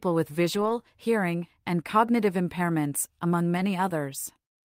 with visual, hearing, and cognitive impairments, among many others.